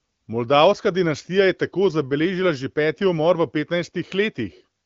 Moldavska dinastija je tako zabeležila že peti umor v petnajstih letih!